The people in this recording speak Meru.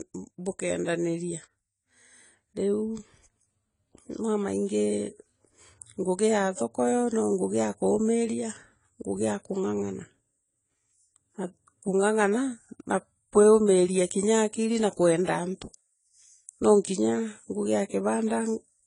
bokeendaniria, riu nwamaingi ngugi ya thoko no ngigi ya kuumiria ngugi ya kungangana, na kungangana, na kwiumiria kinya akiri na kwenda antu no kinya ngugi ya kibanda,